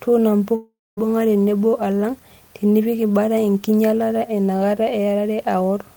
Tuuno mpuka naibunga tenebo alang' tenipik bata enkinyalata inakata iyarare aworr.